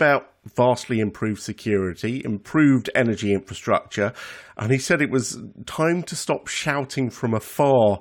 about vastly improved security, improved energy infrastructure, and he said it was time to stop shouting from afar